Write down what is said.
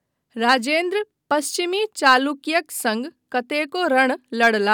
राजेन्द्र पश्चिमी चालुक्यक सङ्ग कतेको रण लड़लाह।